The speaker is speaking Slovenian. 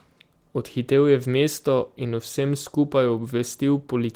Odhitel je v mesto in o vsem skupaj obvestil